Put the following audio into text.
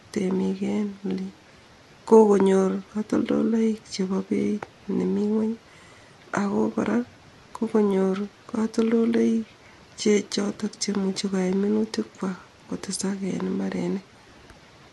temiik en oli ko konyor katoltoloik chepo peit nemi ng'weny ago kora ko konyor katoltoloik che chotok cheimuche koyai minutikwak kotesak en mbarenik